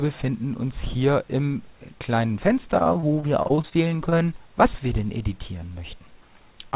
befinden uns hier im kleinen Fenster, wo wir auswählen können, was wir denn editieren möchten.